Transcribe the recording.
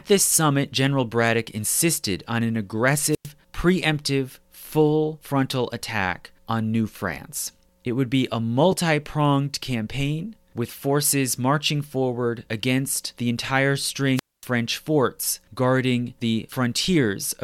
this summit, General Braddock insisted on an aggressive, preemptive, full frontal attack on New France it would be a multi pronged campaign with forces marching forward against the entire string French forts guarding the frontiers of